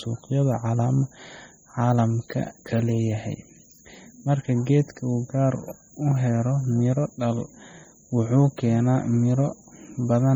suuqyada caalamka ka leeyahay. Marka geedka uu gaaro heer miro-dhal ah, wuxuu keenaa miro badan